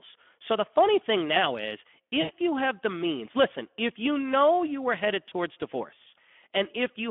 So the funny thing now is if you have the means, listen, if you know you were headed towards divorce and if you